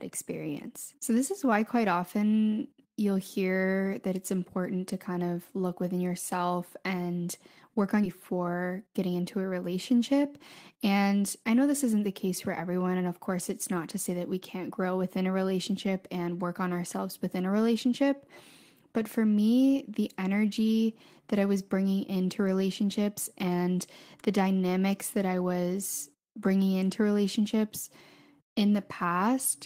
experience. So, this is why quite often you'll hear that it's important to kind of look within yourself and work on before getting into a relationship. And I know this isn't the case for everyone. And of course, it's not to say that we can't grow within a relationship and work on ourselves within a relationship. But for me, the energy that I was bringing into relationships and the dynamics that I was bringing into relationships in the past